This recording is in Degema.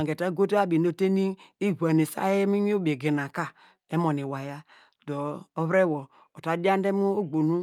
eta go te abi nu ite iva mi isay mu inwin ubi gina ka emon iwaya, dor ovire wor ota diande mo ogbo nu